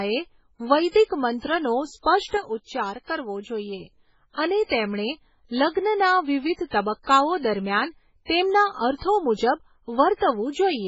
વૈદિક મંત્રોનો સ્પષ્ટ ઉચ્ચાર કરવો જોઈએ અને તેમણે લગ્નના વિવિધ તબક્કાઓ દરમિયાન તેમના અર્થો મુજબ વર્તવું જોઈએ.